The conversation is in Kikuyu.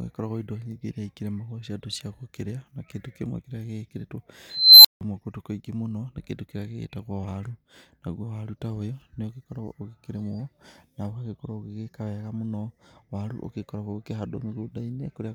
gũgĩkoragwo indo nyingĩ iria ikĩrĩmagwo cia andũ cia gũkĩrĩa, na Kĩndũ kĩmwe kĩrĩa gĩkoragwo gĩgĩkĩrĩtwo gĩkĩrĩmwo kũndũ kũingĩ mũno,, nĩ kĩndũ kĩrĩa gĩgĩtagwo waru. Naguo waru ta ũyũ nĩ ũgĩkoragwo ũgĩkĩrĩmwo na ũgagĩkorwo ũgĩgĩka wega mũno. Waru ũgĩkoragwo ũkĩhandwo mĩgũnda-inĩ kũrĩa